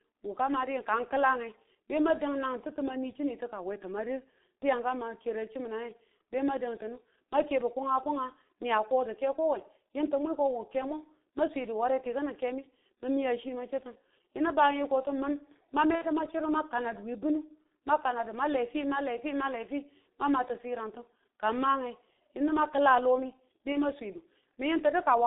wu ka madi yikan klange be na dan nange titi mani chi ni tu kang we ti madu ti ya ang ma kera chim minange e, be mang dang tinu mang kebu kunga kunga ni yadu ko ke we, yintu mu ko we e kemu mwan swedu ware ti kini kemi min miya chi man chitung yinu bangyi ko timun ma medu ma chidu ma kanaduwe dunu ma kanadu mangle fi, mangle fi, mangle fi, mang matu sirantu. Kang ma ye, yinu ma kla lo mi be ma swedu, mi yintudu ka wa